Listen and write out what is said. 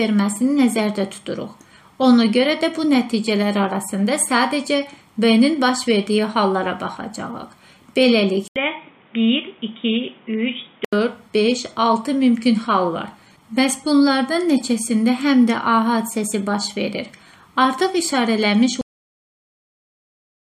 verməsini nəzərdə tuturuq. Ona görə də bu nəticələr arasında sadəcə B-nin baş verdiyi hallara baxacağıq. Beləliklə, 1, 2, 3, 4, 5, 6 mümkün hal var. Bəs bunlardan neçəsində həm də A hadisəsi baş verir. Artıq işarələmiş